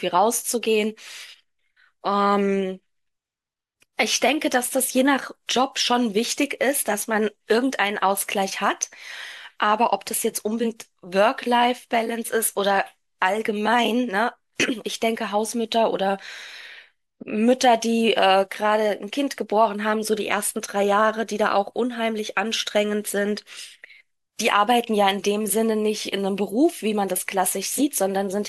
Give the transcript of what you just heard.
rauszugehen. Ähm, ich denke, dass das je nach Job schon wichtig ist, dass man irgendeinen Ausgleich hat. Aber ob das jetzt unbedingt Work-Life-Balance ist oder allgemein, ne? Ich denke, Hausmütter oder Mütter, die äh, gerade ein Kind geboren haben, so die ersten drei Jahre, die da auch unheimlich anstrengend sind. Die arbeiten ja in dem Sinne nicht in einem Beruf, wie man das klassisch sieht, sondern sind